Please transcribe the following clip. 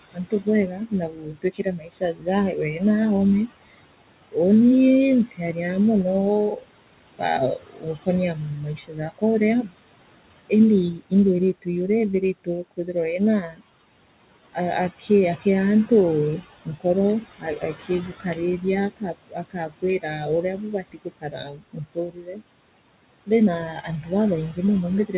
bwegaa na gutwikira maisha jaawe noa oome uuni ntiana monoo a gukonia maisha jakwa uria indi ingwiritue ii uria ethiritwe kwithirwa eena a akiaa antu nkono a akibukariria akabwira uria buabti gukara muturire ndina antu babingi mono mbithiritwe